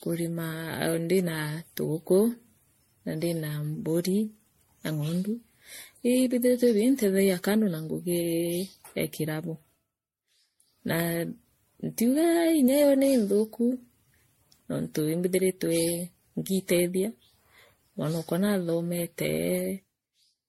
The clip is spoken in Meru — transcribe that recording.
kurima aa ndina tuguku na ndina mburi na ng’ondu ibiithiritwe biintetiaga kando na ngugi ee kirabu naa ntiuga nyayo niinthuku nontu imbithiritwe ngiiteethia mwanokwa naathomete